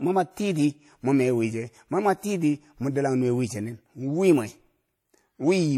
ma mwa titi mwi me wiiche, mo mwa titi mo dilang nuwe wiiche nin wii mwe, wii